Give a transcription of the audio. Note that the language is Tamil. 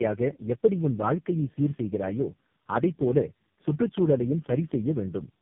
எப்படி உன் வாழ்க்கையை சீர் செய்கிறாயோ அதைப்போல சுற்று சூழலையும் சரி செய்ய வேண்டும்.